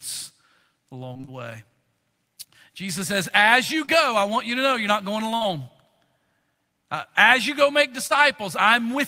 along the way. Jesus says, As you go, I want you to know you're not going alone. Uh, as you go make disciples, I'm with